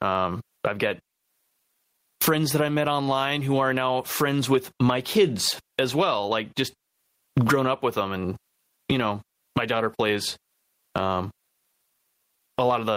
Um, I've got friends that I met online who are now friends with my kids as well, like just grown up with them. And, you know, my daughter plays um, a lot of